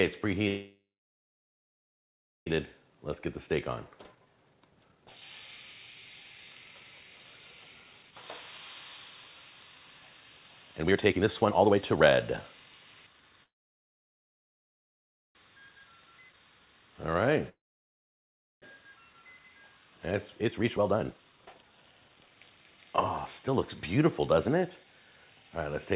it's preheated. Let's get the steak on. And we are taking this one all the way to red. All right. It's, it's reached well done. still looks beautiful, doesn't it? All right, let's take